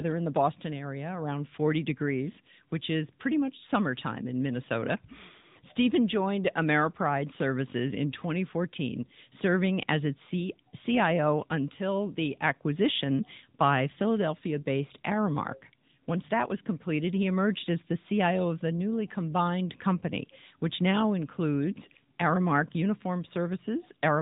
in the Boston area, around 40 degrees, which is pretty much summertime in Minnesota. Steven joined Ameripride Services in 2014, serving as its C- CIO until the acquisition by Philadelphia based Aramark. Once that was completed, he emerged as the CIO of the newly combined company, which now includes Aramark Uniform Services,